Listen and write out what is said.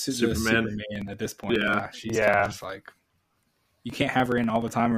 su- Superman. the Superman at this point. Yeah. she's yeah. Kind of just like you can't have her in all the time